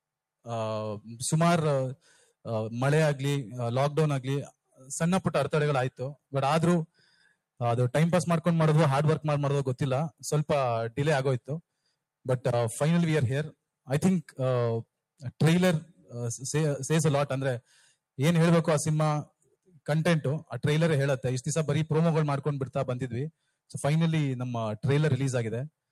ಸುಮಾರು ಮಳೆ ಆಗಲಿ ಲಾಕ್ಡೌನ್ ಆಗಲಿ ಸಣ್ಣ ಪುಟ್ಟ ಅಡೆಗಳಾಯಿತು ಬಟ್ ಆದರೂ ಅದು ಟೈಮ್ ಪಾಸ್ ಮಾಡ್ಕೊಂಡು ಮಾಡೋದು ಹಾರ್ಡ್ ವರ್ಕ್ ಮಾಡಿ ಮಾಡೋದು ಗೊತ್ತಿಲ್ಲ ಸ್ವಲ್ಪ ಡಿಲೇ ಆಗೋಯ್ತು but final we're are here I think trailer say says a lot ಅಂದರೆ ಏನು ಹೇಳಬೇಕು ಆ ಸಿನಿಮಾ ಕಂಟೆಂಟು ಆ ಟ್ರೈಲರೇ ಹೇಳುತ್ತೆ ಇಷ್ಟು ದಿವಸ ಬರೀ ಪ್ರೋಮೋಗಳು ಮಾಡ್ಕೊಂಡು ಬಿಡ್ತಾ ಬಂದಿದ್ವಿ ಸೊ ಫೈನಲಿ ನಮ್ಮ ಟ್ರೈಲರ್ ರಿಲೀಸ್ ಆಗಿದೆ